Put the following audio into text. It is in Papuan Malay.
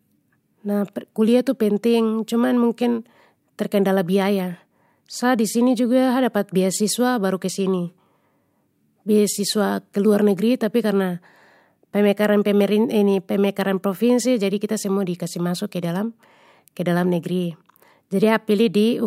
Nah kuliah tu penting cuman mungkin, terkendala biaya, sa disini juga ha dapat beasiswa baru kesini. Beasiswa ke luar negri tapi karna, pemekaran pemerin ini pemekaran provinsi jadi kita semua dikasih masuk ke dalam ke dalam negri. Jadi ha pilih di